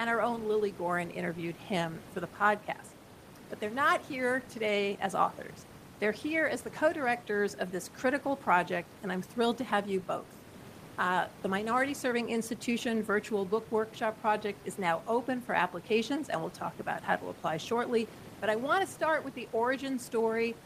and our own Lilly Goren interviewed him for the podcast. But they're not here today as authors. They're here as the co directors of this critical project, and I'm thrilled to have you both. Uh, the Minority Serving Institution Virtual Book Workshop Project is now open for applications, and we'll talk about how to apply shortly. But I want to start with the origin story